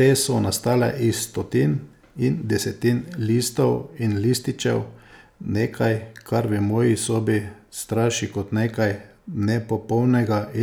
Te so nastale iz stotin in desetin listov in lističev, nekaj, kar v moji sobi straši kot nekaj nepopolnega